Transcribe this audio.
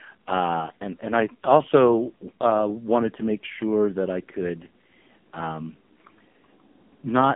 uh, and and I also uh, wanted to make sure that I could um, not